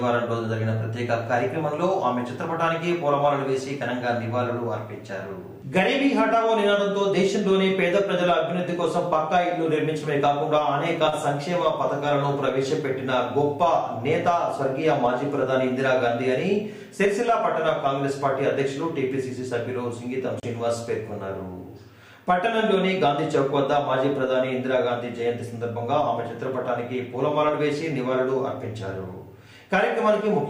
శనివారం రోజు జరిగిన ప్రత్యేక కార్యక్రమంలో ఆమె చిత్రపటానికి పూలమాలలు వేసి ఘనంగా నివాళులు అర్పించారు గరీబీ హఠావో నినాదంతో దేశంలోని పేద ప్రజల అభివృద్ధి కోసం పక్కా ఇల్లు నిర్మించడమే కాకుండా అనేక సంక్షేమ పథకాలను ప్రవేశపెట్టిన గొప్ప నేత స్వర్గీయ మాజీ ప్రధాని ఇందిరాగాంధీ అని సిరిసిల్ల పట్టణ కాంగ్రెస్ పార్టీ అధ్యక్షులు టీపీసీసీ సభ్యులు సింగీతం శ్రీనివాస్ పేర్కొన్నారు పట్టణంలోని గాంధీ చౌక్ వద్ద మాజీ ప్రధాని ఇందిరాగాంధీ జయంతి సందర్భంగా ఆమె చిత్రపటానికి పూలమాలలు వేసి నివాళులు అర్పించారు కార్యక్రమానికి ముఖ్య